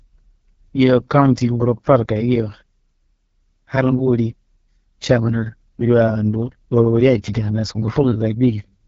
Yowo kam ti nguro kuraro ngayiwa, halngu woli ca kuna yuwo ndu nguro wolian jidia ngaaso ngufunga ngaayo duyine,